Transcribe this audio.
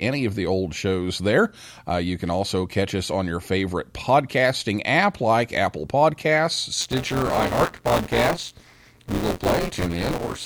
any of the old shows there. Uh, you can also catch us on your favorite podcasting app like Apple Podcasts, Stitcher, iHeart Podcasts. Google Play, TuneIn, or